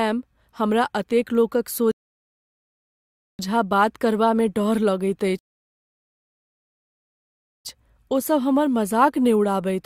Ma'am, हमरा एतेक लोकक सोझाँ बात करबामे डर लगैत अछि। ओ सभ हमर मजाक ने उड़ाबथि।